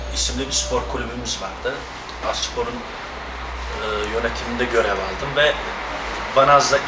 isimli bir spor kulübümüz vardı. Aspor'un e, yönetiminde görev aldım ve Banaz'da